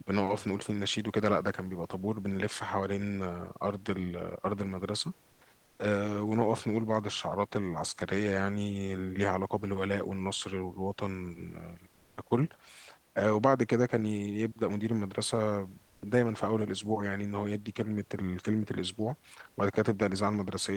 بنقف نقول فيه النشيد وكده لا ده كان بيبقى طابور بنلف حوالين آه، ارض ال- ارض المدرسه آه، ونقف نقول بعض الشعارات العسكريه يعني اللي ليها علاقه بالولاء والنصر والوطن آه، ككل آه، وبعد كده كان ي- يبدأ مدير المدرسة دايما في أول الأسبوع يعني إن هو يدي كلمة ال- كلمة الأسبوع وبعد كده تبدأ الإذاعة المدرسية